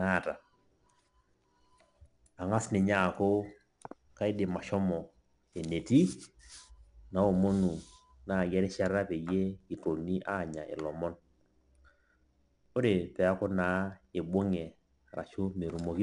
naata. Ang'as ninye aku kaidim ashomo enetii, naomonu nai erishata peyie kitoni anya ilomon. Ore peku naa ibung'e ashu metumokinoyu